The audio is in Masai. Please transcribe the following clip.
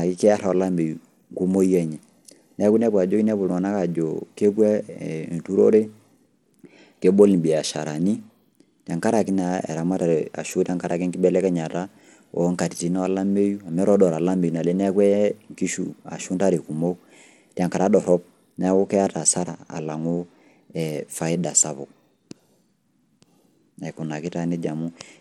kearr olameyu nkumoi enye neaku inepu ajo inepuo ltung'ana ajoo epuo enturore, kebol imbiasharani tengaraki naa eramatare ashu tengaraki enkibelekenyata oonkatitin olameyu amu etoodora olameyu naleng' neaku eye nkishu ashu ntare kumok tenkata dorrop neaku keata asara alang'u ee faida sapuk. Aikunaki taa neija amu